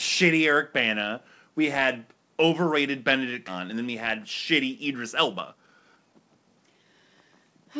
shitty Eric Bana, we had overrated Benedict Khan, and then we had shitty Idris Elba.